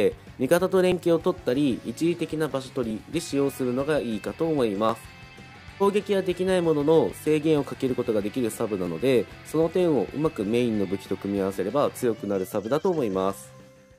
味方と連携を取ったり一時的な場所取りで使用するのがいいかと思います攻撃はできないものの制限をかけることができるサブなのでその点をうまくメインの武器と組み合わせれば強くなるサブだと思います